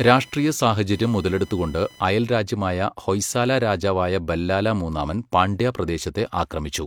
രാഷ്ട്രീയ സാഹചര്യം മുതലെടുത്തുകൊണ്ട് അയൽരാജ്യമായ ഹൊയ്സാല രാജാവായ ബല്ലാല മൂന്നാമൻ പാണ്ഡ്യ പ്രദേശത്തെ ആക്രമിച്ചു.